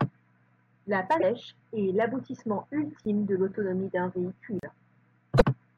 La panne sèche est l’aboutissement ultime de l'autonomie d'un véhicule.